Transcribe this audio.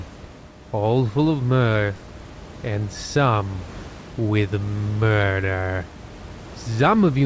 all full of mirth, and some with murder. Some of you